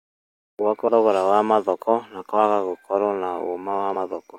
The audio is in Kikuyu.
Kũgũa kwa thogora wa mathoko na kũaga gũkotwo na ũma wa mathoko